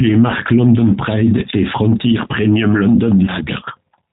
les marques London Pride et Frontier Premium London Lager.